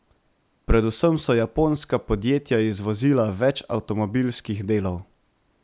Predvsem so japonska podjetja izvozila več avtomobilskih delov.